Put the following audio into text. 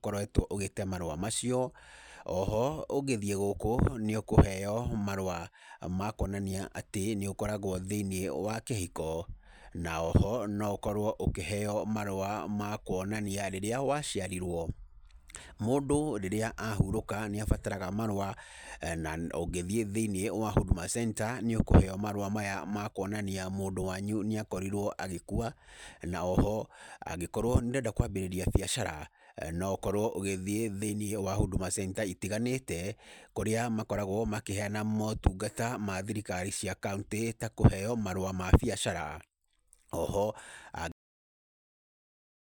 nĩũkoretwo ũgĩte marũa macio. Oho ũngĩthie gũkũ nĩ ũkũheyo marũa ma kuonania atĩ nĩũkoragwo thĩinĩ wa kĩhiko. Na oho ũkorwo ũkĩheo marũa ma kuonania rĩrĩa waciarirwo. Mũndũ rĩrĩa ahurũka nĩabataraga marũa na ũngĩthiĩ thĩinĩ wa Huduma Centre nĩũkũheyo marũa maya ma kuonania mũndũ wanyu nĩakorirwo agĩkua. Na oho angĩkorwo nĩũrenda kwambĩrĩria biacara no ũkorwo ũgĩthiĩ thĩinĩ wa Huduma Centre itiganĩte kũrĩa makoragwo makĩheyana motungata na thirikari cia kauntĩ ta kũheyo marũa ma biacara. Oho